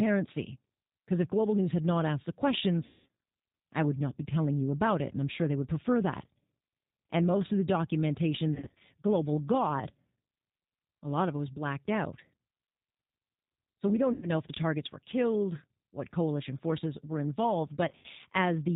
transparency. Because if Global News had not asked the questions, I would not be telling you about it, and I'm sure they would prefer that. And most of the documentation that Global got, a lot of it was blacked out. So we don't know if the targets were killed, what coalition forces were involved. But as the